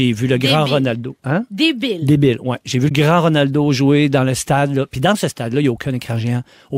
vu le grand Ronaldo. Hein? Débile. Débile, oui. J'ai vu le grand Ronaldo jouer dans le stade. Là. Puis dans ce stade-là, il n'y a aucun écran géant,